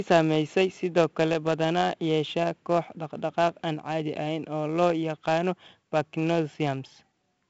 saamaysay waxay sidoo kale badanaa yeeshaan koox dhaqdhaqaaq aan caadi ahayn oo loo yaqaan parkinsonism.